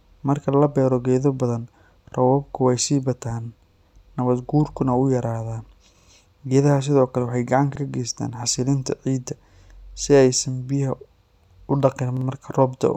Marka la beero geedo badan, roobabku way sii bataan, nabaadguurkuna wuu yaraadaa. Geedaha sidoo kale waxay gacan ka geystaan xasilinta ciidda si aysan biyuhu u dhaq-dhaqin marka roob da’o.